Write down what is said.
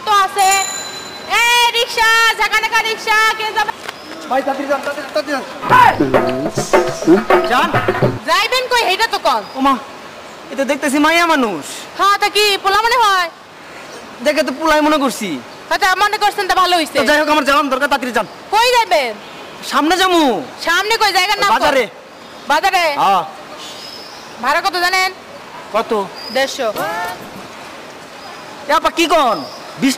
আছে এ রিক্সা ঝাঁকানাকা রিক্সা যাইবেন কই এটা তো কল ওমা এটা মাইয়া মানুষ হ্যাঁ তা কি পোলা মনে হয় দেখে তো পোলাই মনে করছি আচ্ছা মনে করছেন তা ভালো হইছে যাই হোক আমার যাওয়ার দরকার তাড়াতাড়ি যান কই যাবেন সামনে যামু সামনে কই জায়গার নাম বাজারে বাজারে হ্যাঁ ভাড়া কত জানেন কত দেড়শো কি কন বিশ